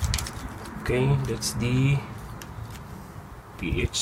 okay that's the